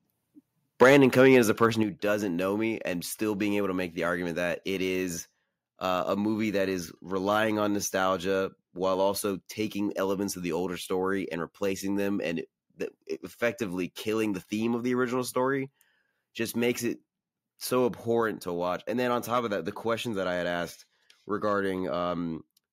Brandon coming in as a person who doesn't know me and still being able to make the argument that it is uh, a movie that is relying on nostalgia while also taking elements of the older story and replacing them and it, it effectively killing the theme of the original story just makes it so abhorrent to watch. And then on top of that, the questions that I had asked regarding um,